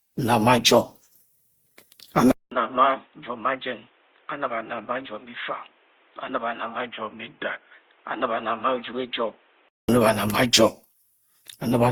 ma jọp, an̵ib anna ma jọp ma jẹng, an̵ib anna ma jọp ma ifa, an̵ib anna ma jọp ma itad, an̵ib anna ma uzuge jọp, an̵ib anna ma jọp, an̵ib a.